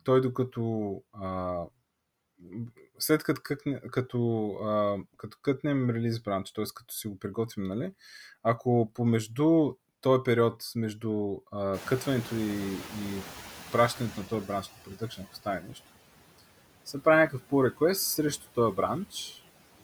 той докато а, след като, къкне, като, а, като кътнем релиз бранч, т.е. като си го приготвим, нали, ако помежду този период между а, кътването и, и пращането на този бранч на продъкшн, ако стане нещо, се прави някакъв pull request срещу този бранч